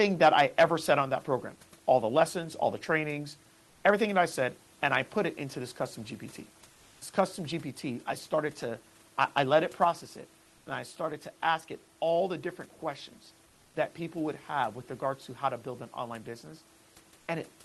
that I ever said on that program, all the lessons, all the trainings, everything that I said, and I put it into this custom GPT. This custom GPT, I started to, I, I let it process it and I started to ask it all the different questions that people would have with regards to how to build an online business. And it